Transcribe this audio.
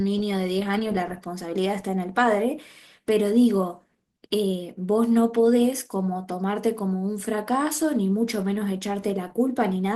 niño de 10 años, la responsabilidad está en el padre, pero digo, eh, vos no podés como tomarte como un fracaso, ni mucho menos echarte la culpa ni nada